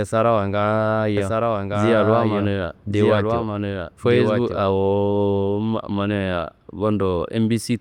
sarawuwa ngaayo zi alwan manuyiwa dewuwa tiwo fayis bok awo ma- maneia bundo embizi